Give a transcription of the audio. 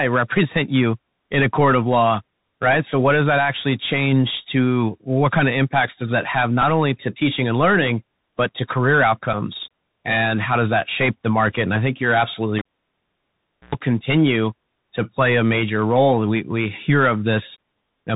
represent you in a court of law, right? So what does that actually change to what kind of impacts does that have not only to teaching and learning, but to career outcomes? And how does that shape the market? And I think you're absolutely continue to play a major role. We, we hear of this the